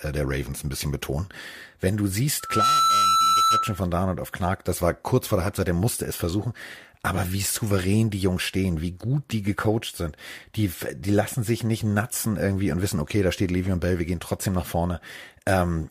äh, der Ravens ein bisschen betonen, wenn du siehst, klar, ähm, die Interception von Darnold auf Knark, das war kurz vor der Halbzeit, der musste es versuchen, aber wie souverän die Jungs stehen, wie gut die gecoacht sind, die, die lassen sich nicht natzen irgendwie und wissen, okay, da steht Levy und Bell, wir gehen trotzdem nach vorne. Ähm,